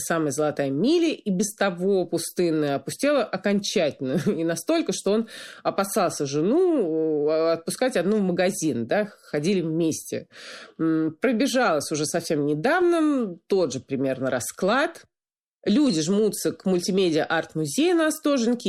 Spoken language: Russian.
самая золотая мили, и без того пустынная опустела окончательно. И настолько, что он опасался жену отпускать одну в магазин, да, ходили вместе. Пробежалась уже совсем недавно, тот же примерно расклад – Люди жмутся к мультимедиа-арт-музею на Остоженке